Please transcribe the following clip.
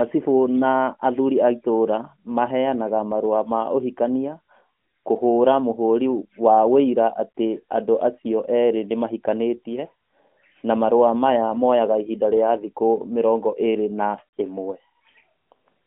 Macibũ na athuri a itũra maheanaga marũa ma ũhikania, kũhũra mũhũri wa ũira atĩ andũ acio eerĩ nĩmahikanĩtie, na marũa maya moyaga ihinda rĩa thikũ mĩrongo ĩĩrĩ na ĩmwe.